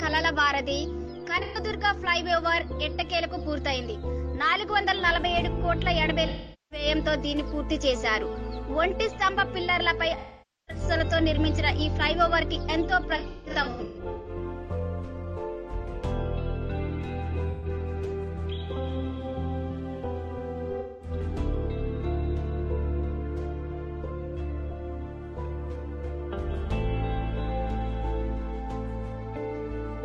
కలల వారధి కనకదుర్గ ఫ్లైఓవర్ ఎట్టకేలకు పూర్తయింది నాలుగు వందల నలభై ఏడు కోట్ల ఎనభై వ్యయంతో దీన్ని పూర్తి చేశారు ఒంటి స్తంభ పిల్లర్లపై వరుసలతో నిర్మించిన ఈ ఫ్లైఓవర్ కి ఎంతో ప్రత్యేకత ఉంది